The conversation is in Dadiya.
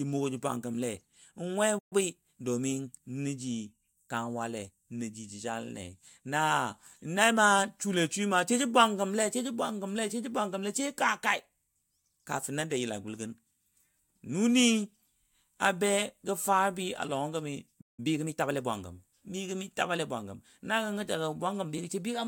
ja mʊgo ja bwangəmLɛ, N wɛ bwi domin nəji kanwa Lɛ nəji jə jaLən nɛ na ma na suLɛsui sai jə bwanggəmLɛ sai kaa kaai kafin nan ja yəLagʊLgən nʊni abɛ gə faabɨ a Lɔngəgəmi, bɨɨ mi tabale bwanggəm bɨɨ gə mɨ taba bwaggəm, na gəngɔ səgə bwangtən bɨɨgɨ sai bɨɨ ga